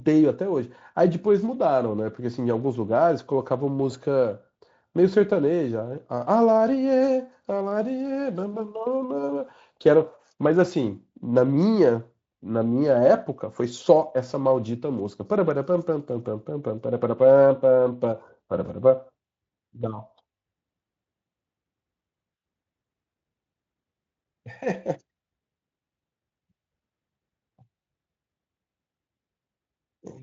odeio até hoje. Aí depois mudaram, né? Porque assim, em alguns lugares colocavam música meio sertaneja, né? A- Alarie, alarie, bam, bam, bam, bam, bam. que era, mas assim, na minha, na minha época foi só essa maldita música. Para para pam pam pam pam pam pam para para pam pam pam para para pam.